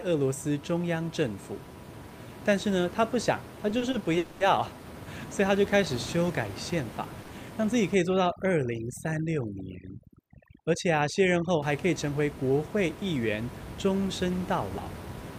俄罗斯中央政府。但是呢，他不想，他就是不要，所以他就开始修改宪法，让自己可以做到二零三六年，而且啊，卸任后还可以成为国会议员，终身到老。